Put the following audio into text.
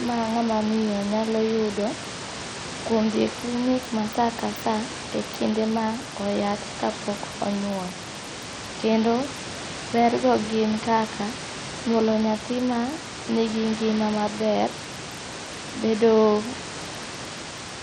ma ngáma miyo nyalo yudo, kuom dhi e clinic ma saa ka saa e kinde ma oyach, kapok onyuol. Kendo ber go gin kaka, nyuolo nyathi ma nigi ngima maber, bedo